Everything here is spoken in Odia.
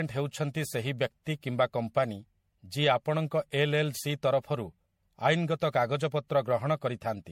ହେଉଛନ୍ତି ସେହି ବ୍ୟକ୍ତି କିମ୍ବା କମ୍ପାନୀ ଯିଏ, ଆପଣଙ୍କ ଏଲ୍‌.ଏଲ୍‌.ସି. ତରଫରୁ ଆଇନଗତ କାଗଜପତ୍ର ଗ୍ରହଣ କରିଥାନ୍ତି ।